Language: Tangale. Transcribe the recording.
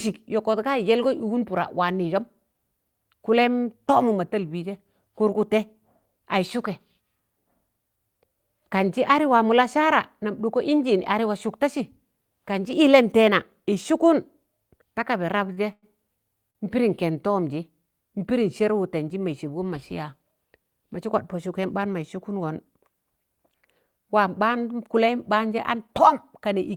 yọkọt ga ịz yẹlgọị wụgụn pụda wa nịị jọm, kụlẹm tọọmụm mọ tal bị jẹ, kụrgụtẹ aị sụkẹ kan jị arị wamọ lasara nam ɗọkọ injin arị wa sụk tasị, kan jị ịllẹn tẹẹna ịz sụkụụn ta kaba rab jẹ ịn pịrịn kẹnd tọmjị ịn pịrịn sẹr wụtẹnjị maị sẹbgọn ma sị ya, ma jị kwad pọ sụkẹn ɓ̣aan maị sụkụngọn, wam ɓ̣aan kụlẹm ɓaanjẹ an tọọm